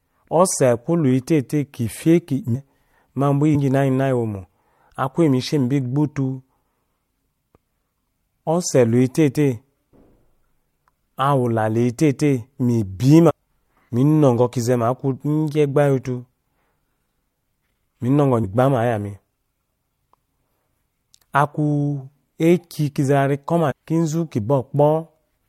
Ose ko luyi tété mi mambu lyanayina lwomo, aku yi mi she, mi gba utu, ose lu yi tété awula liyi tété mi biyi utu, mi nɔgwɔ kinze ma ngyi egba ma iya mi, aku eki kinze ki ko. ma kinzu ki bwɔ kpɔ